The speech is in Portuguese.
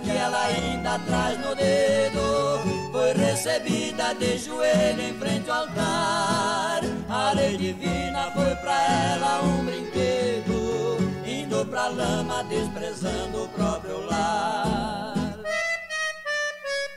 que ela ainda traz no dedo, foi recebida de joelho em frente ao altar. A lei divina foi pra ela um brinquedo, indo pra lama desprezando o próprio lar.